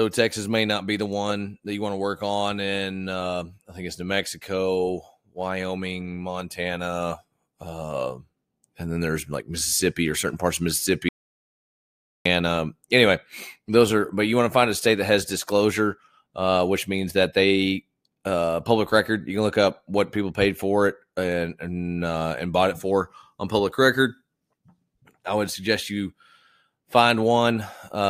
Texas may not be the one that you want to work on, and uh, I think it's New Mexico, Wyoming, Montana, uh, and then there's like Mississippi or certain parts of Mississippi, Louisiana. Anyway, those are. But you want to find a state that has disclosure, uh, which means that they uh, public record. You can look up what people paid for it and and uh, and bought it for on public record. I would suggest you find one, uh,